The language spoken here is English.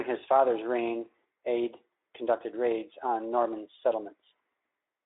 his father's reign Aedh conducted raids on Norman settlements.